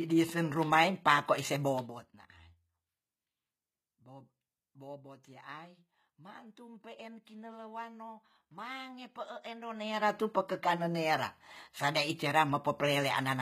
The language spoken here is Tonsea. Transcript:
kedidisen rumai pako ese bobot na'i bo-bobotia'i mantu peen kinelewan no mangape e'ndoneratu pekekanen nera sande i cera mapolei anana